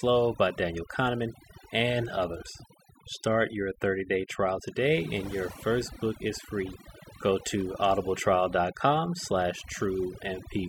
Slow by Daniel Kahneman, and others. Start your 30 day trial today, and your first book is free. Go to audibletrial.com slash true MP